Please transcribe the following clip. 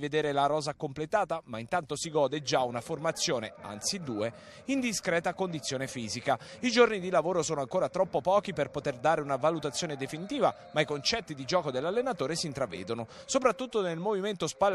vedere la rosa completata, ma intanto si gode già una formazione, anzi due, in discreta condizione fisica. I giorni di lavoro sono ancora troppo pochi per poter dare una valutazione definitiva, ma i concetti di gioco dell'allenatore si intravedono, soprattutto nel movimento spalle